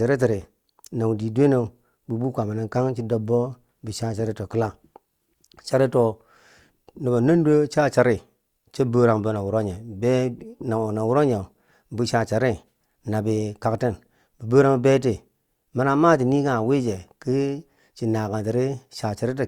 chariti na wo di dweneu bon bu kwama ne kang cho dobbo bi cha charito kila charito nobo nan duwo cha chari cho borang bo na wuro nye be na wuro ye bocha chari na bi kakten borang beti mani a mati nii kanghe wiche ki chi nakantiri chi charito